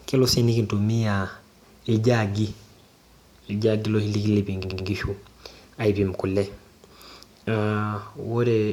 kelo sii nikintumia iljaagi loshi lekilepie inkishu aipim kule oree